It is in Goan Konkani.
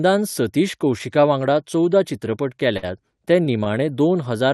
सतीश कौशीका वांगडा चोवदा चित्रपट केल्यात, ते निमाणे दोन हजार